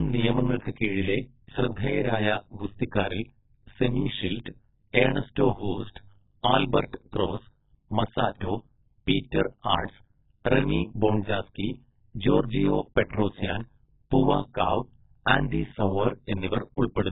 നിയമങ്ങൾക്ക് കീഴിലെ ശ്രദ്ധേയരായ ഗുസ്തിക്കാരിൽ Semmy Schilt, Ernesto Hoost, Albert Kraus, Masato, Peter Aerts, Remy Bonjasky, Giorgio Petrosyan, Buakaw, Andy Souwer എന്നിവർ ഉൾപ്പെടുന്നു.